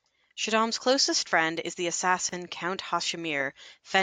Shaddam's closest friend is the assassin Count Hasimir